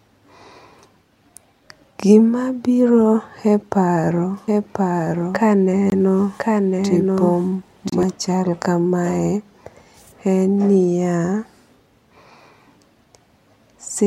Gimabiro e paro kaneno tipo machal kamae en niya,